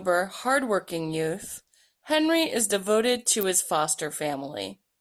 hard-working youth, Henry is devoted to his foster family.